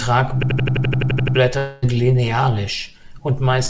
Tragblätter sind linealisch und meist